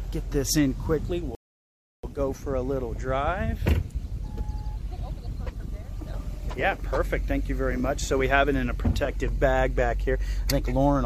get this in quickly. We'll go for a little drive. Yeah, perfect. Thank you very much. So we have it in a protective bag back here. I think Lauren